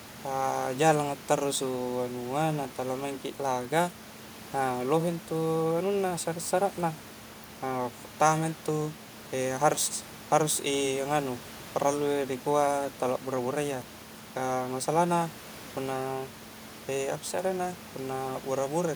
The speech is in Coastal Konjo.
ajalang attarusu anua, natala maingki a laga, a lohe intu sara' sara' na, pertama intu harus-harus i anganu, parallu i rikua tala bura burayya, ka masalahna punna apasse arenna punna bura bura